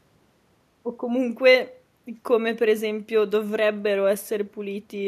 O comunque come per esempio dovrebbero essere puliti